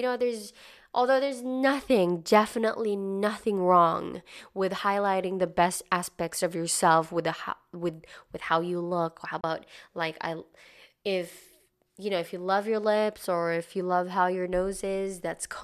know, there's although there's nothing, definitely nothing wrong with highlighting the best aspects of yourself with the with with how you look. How about like I if you know, if you love your lips or if you love how your nose is, that's